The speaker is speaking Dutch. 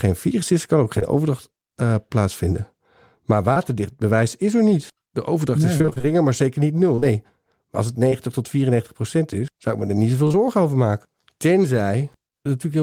geen virus is, kan ook geen overdracht eh, plaatsvinden. Maar waterdicht bewijs is er niet. De overdracht is veel geringer, maar zeker niet nul. Nee, als het 90 tot 94 procent is, zou ik me er niet zoveel zorgen over maken. Tenzij je natuurlijk